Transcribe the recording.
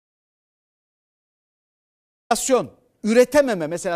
enflasyon, üretememe mesela